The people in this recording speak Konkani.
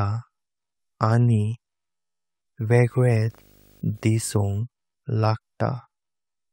आनी वेगळेचन दिसूंक लागतां।